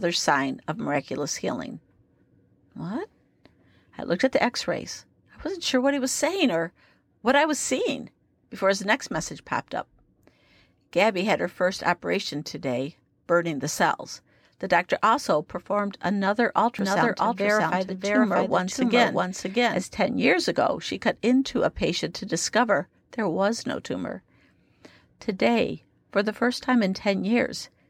sign of miraculous healing. What? I looked at the x rays. I wasn't sure what he was saying or what I was seeing before his next message popped up. Gabby had her first operation today, burning the cells. The doctor also performed another ultrasound to verify the tumor once again, as 10 years ago she cut into a patient to discover there was no tumor. Today, for the first time in 10 years,